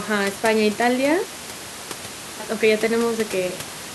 ajá, España, Italia. ok, ya tenemos de que